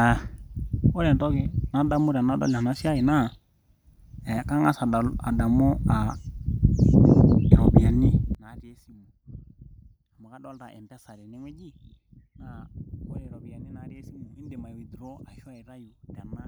Aaa ore entoki nadamu tenadol ena siai naa kang'as adamu aa iropiyiani natii esimu amu kadolita empesa tenewueji naa ore iropiyiani naati esimu indim ai withdraw ashuu aitayu tena